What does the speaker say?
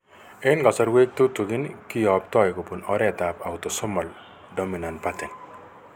Eng' kasarwek tutikin kiyoptoi kobun oretab autosomal dominant pattern.